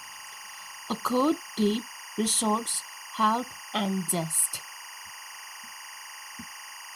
A cold dip restores health and zest.